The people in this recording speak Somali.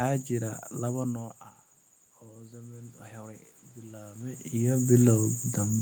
jira laba nooc oo Alzheimers hore u bilawday iyo bilawga dambe.